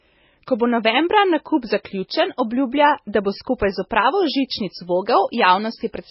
Ko bo novembra nakup zaključen, obljublja, da bo skupaj z upravo Žičnic Vogel javnosti